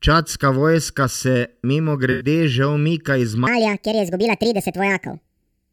Čadska vojska se, mimogrede, že umika iz Malija, kjer je izgubila trideset vojakov.